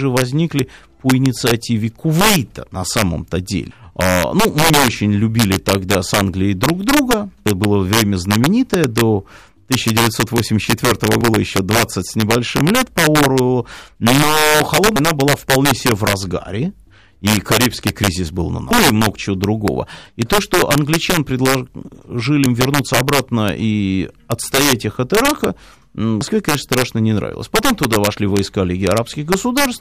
же возникли по инициативе Кувейта на самом-то деле а, ну, мы не очень любили тогда с Англией друг друга. Это было время знаменитое. До 1984 было еще 20 с небольшим лет по Оруэллу. Но холодная война была вполне себе в разгаре. И Карибский кризис был на носу, и много чего другого. И то, что англичан предложили им вернуться обратно и отстоять их от Ирака – Москве, конечно, страшно не нравилось. Потом туда вошли войска Лиги Арабских Государств,